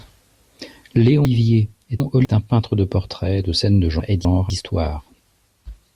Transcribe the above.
Léon Olivié est un peintre de portraits, de scènes de genre et d'histoire.